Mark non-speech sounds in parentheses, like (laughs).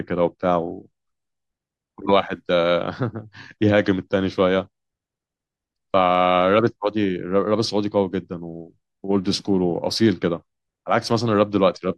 كده وبتاع وكل واحد آه، (laughs) يهاجم التاني شويه فالراب السعودي الراب السعودي قوي جدا واولد سكول واصيل كده على عكس مثلا الراب دلوقتي الراب